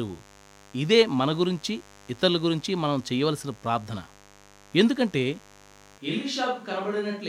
తెరువు ఇదే మన గురించి ఇతరుల గురించి మనం చేయవలసిన ప్రార్థన ఎందుకంటే ఎలీషాకు కనబడినట్లే